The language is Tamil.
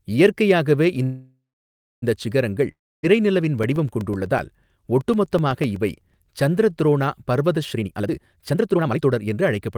இயற்கையாகவே இந்தச் சிகரங்கள் பிறை நிலவின் வடிவம் கொண்டுள்ளதால், ஒட்டுமொத்தமாக இவை சந்திரத்ரோனா பர்வதஷ்ரேனி அல்லது சந்திரத்ரோனா மலைத்தொடர் என்று